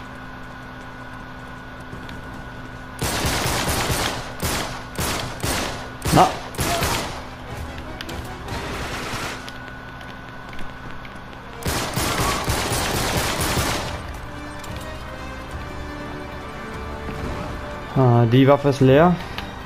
die Waffe ist leer.